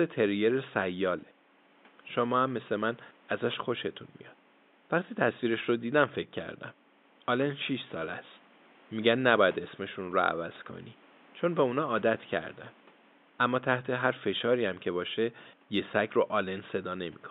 تریر سیاله. شما هم مثل من ازش خوشتون میاد. وقتی تصویرش رو دیدم فکر کردم. آلن 6 سال است. میگن نباید اسمشون رو عوض کنی چون به اونا عادت کردن. اما تحت هر فشاری هم که باشه یه سگ رو آلن صدا نمیکنم.